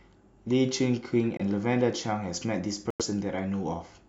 Lee Chin Koon and Lavender Chang has Met This Person that I know of